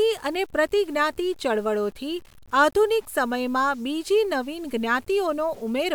અને પ્રતિજ્ઞાતિ ચળવળોથી આધુનિક સમયમાં બીજી નવીન જ્ઞાતિઓનો ઉમેરો